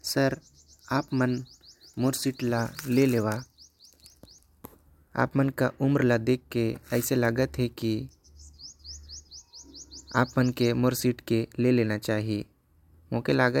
सर आप मन मोर सीट ला ले लेवा आप मन के उम्र के देख के लागत। हवे की आप मन ला सीट